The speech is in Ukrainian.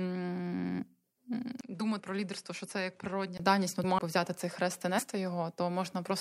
М- думати про лідерство, що це як природня даність, ну маєш типу взяти цей хрест і нести його, то можна просто